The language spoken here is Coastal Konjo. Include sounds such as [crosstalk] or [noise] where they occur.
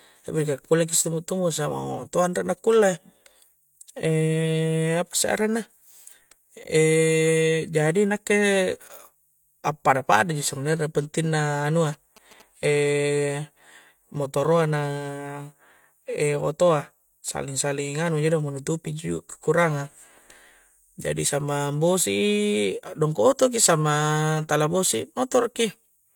hekbereki ka kulle ki sitambu-tambusu samang oto anre na kulle [hesitation] apasse arenna [hesitation] jadi nakke appada-pada ji sebenarna pentingna anua [hesitation] motoro a na [hesitation] otoa saling-saling anu ji do menutupi ji juga kekurangang jadi samang bosi i akdongko oto ki sama tala bosi i akmotoro ki